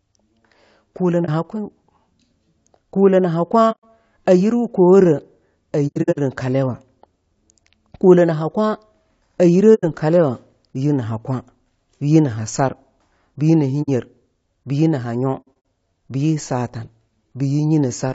yirwun kalila kule na ha kwa a yireren kalila yir naha kwa yir naha sar yi na nyer yi na nyo yi satan biyi nyinesar